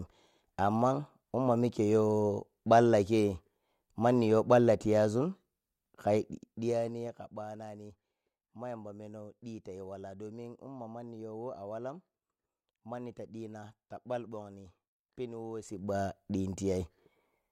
m amman imma mikkye yow balla kyeiyi manni yow balla yiyazun kha diyani kha ɓanani ma yamba menow di ta yi wala domin imma manna yow wo a walam manni ta dina ta ɓal gbongni pen wo siɓɓa din tiyayi.